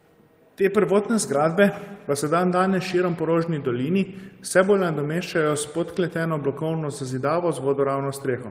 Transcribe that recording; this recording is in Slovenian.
Te prvotne zgradbe pa se dandanes širom po Rožni dolini vse bolj nadomeščajo s podkleteno blokovno zazidavo z vodoravno streho.